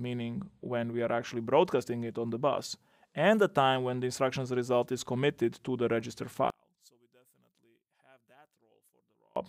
meaning when we are actually broadcasting it on the bus, and the time when the instructions result is committed to the register file. So we definitely have that role for the rob.